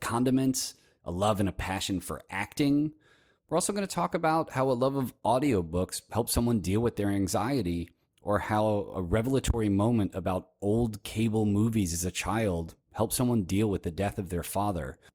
condiments, a love and a passion for acting we're also going to talk about how a love of audiobooks helps someone deal with their anxiety, or how a revelatory moment about old cable movies as a child helps someone deal with the death of their father.